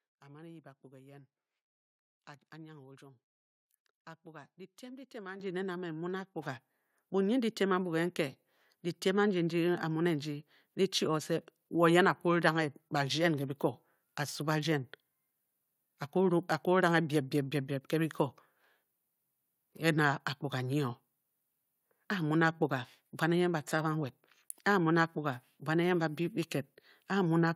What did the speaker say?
a-man eyip akpuga eyon. a a nyianghe o o-nion. Akuga, difitiem dyitiem andi ndi a-mu ne ndi, di chio ọ sef wo yen a-kwu ranghe bardien ke biko. a-su bardience a-kwu ru a-kwu ranghe byed byed ke bíkó ke na akpuga nyi o, ke a mu ne akpuga buan eyen batca, banwed, a-mu ne akpuga, buan eyen ba byi ke biked a-mu ne